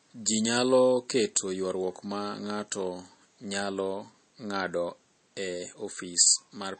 Ji nyalo keto ywaruok ma ng’ato nyalo ng’ado e ofis mar